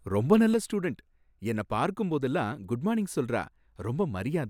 ரொம்ப நல்ல ஸ்டூடண்ட். என்னை பார்க்கும்போதெல்லாம் குட்மார்னிங் சொல்றா, ரொம்ப மரியாதையா